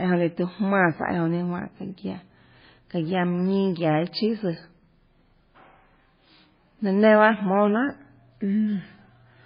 jonã tiuã jmánã saiê jonã líã ninâ juáhãçaã guiánhã minã ñinâ guiaå iâ chíà søãlaã nenã bahâ jmónâ jnanhàjmónâ